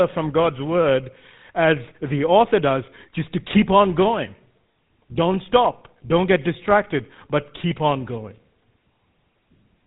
from God's word, as the author does, just to keep on going. Don't stop. Don't get distracted, but keep on going.